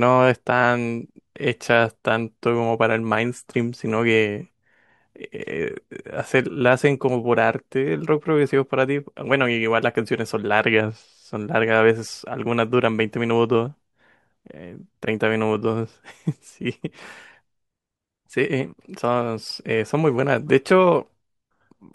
no están hechas tanto como para el mainstream, sino que eh, hacer, la hacen como por arte el rock progresivo es para ti. Bueno, y igual las canciones son largas, son largas, a veces algunas duran 20 minutos, eh, 30 minutos. Sí, sí, son, eh, son muy buenas. De hecho.